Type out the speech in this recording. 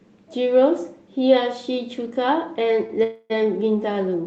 Gyros Hiyashi Chuka and Lamb Vindaloo